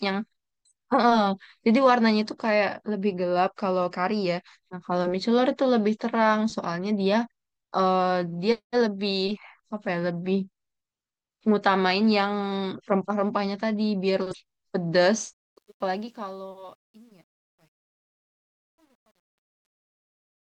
yang Heeh. Jadi warnanya itu kayak lebih gelap kalau kari ya. Nah kalau michelor itu lebih terang, soalnya dia eh, dia lebih apa ya? Lebih ngutamain yang rempah-rempahnya tadi biar pedas. Apalagi kalau ini ya. apa ya, aku lupa deh pakai